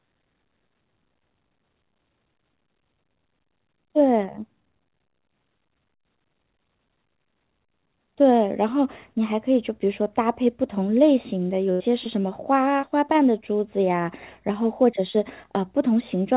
对对，然后你还可以就比如说搭配不同类型的，有些是什么花花瓣的珠子呀，然后或者是呃不同形状